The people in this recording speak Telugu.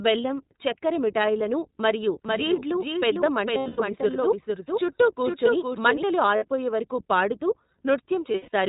బెల్లం, చక్కెర మిఠాయిలను మరియు జీడ్లు పెద్ద మంటలో విసురుతూ, చుట్టూ కూర్చుని, మంటలు ఆరిపోయే వరకు పాడుతూ, నృత్యం చేస్తారు.